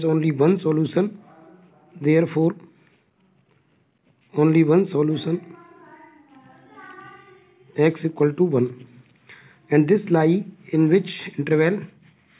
only one solution. Therefore only one solution x equal to 1 and this lie in which interval